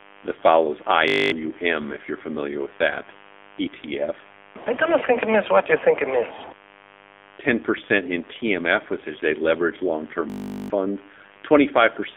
that follows IWM, if you're familiar with that ETF. I don't think it means what you think it means. 10% in TMF, which is a leveraged long term fund, 25%